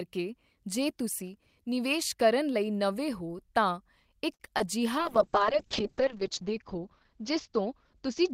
ਕਰਕੇ ਜੇ ਤੁਸੀਂ ਨਿਵੇਸ਼ ਕਰਨ ਲਈ ਨਵੇਂ ਹੋ ਤਾਂ ਇੱਕ ਅਜਿਹਾ ਵਪਾਰਕ ਖੇਤਰ ਵਿੱਚ ਦੇਖੋ ਜਿਸ ਤੋਂ ਤੁਸੀਂ